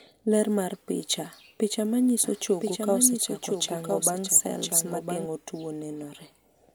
ler mar picha, picha manyiso chogo ka osechako chango bang' sels mageng'o tuo nenore